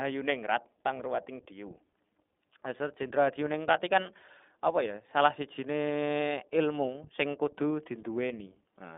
Hayuningrat Pangruwating Diyu. Sastra Jendra Hayuningrat kan apa ya salah sijine ilmu sing kudu diduweni. Nah,